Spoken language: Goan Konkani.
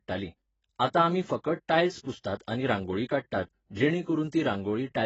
काडटालीं. आतां आमी फकत टायल्स पुसतात आनी रांगोळी काडटात, जेणें करून ती रांगोळी